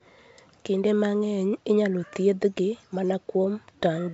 Kinde mang'eny, inyalo thiedhgi mana kuom tang'